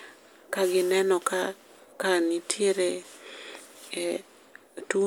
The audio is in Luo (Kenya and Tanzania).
Ka gineno ka ka nitiere tuo